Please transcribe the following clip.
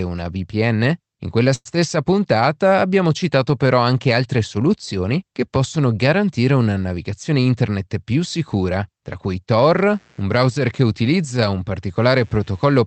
una VPN? In quella stessa puntata abbiamo citato però anche altre soluzioni che possono garantire una navigazione internet più sicura, tra cui Tor, un browser che utilizza un particolare protocollo pensato